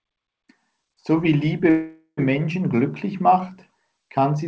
So wie Liebe Menschen glücklich macht, kann sie